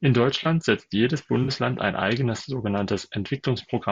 In Deutschland setzt jedes Bundesland ein eigenes sogenanntes „Entwicklungsprogramm